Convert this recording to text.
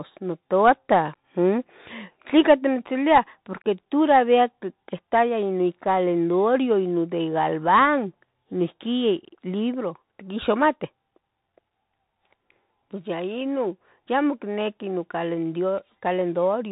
notuatah umm, ¿tleca itimitziluia? porque toravia quitaya nicaluendario inon de galvan noihquin libro, ¿itquixmatih? pos ya inon yeh amo icniqui non calen caleduarios